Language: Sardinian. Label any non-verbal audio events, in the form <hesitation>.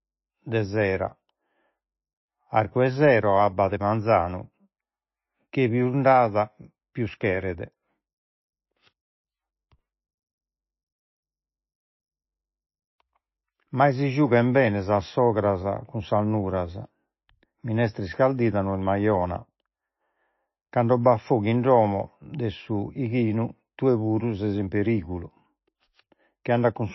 de sera, arcu 'e sero, abba de manzanu, chie pius nd'at, pius cheret. <hesitation> mai si giuchen bene sa sogras cun sas nuras, minestra iscardida non est mai bona, cando b'at fogu in domo <hesitation> 'ighinu, tue puru ses in perigulu, chie andat cun